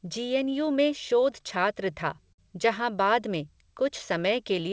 जी N U में शोधछात्र था, जहां बाद में, कुछ समय के लिए